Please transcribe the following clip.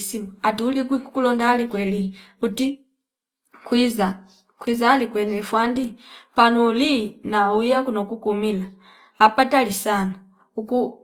simu atuli kwi kulonda ali kweli uti kwiza kwiza ali kwene fwandi panoli nawia kuna kuko mina apata lisanda uku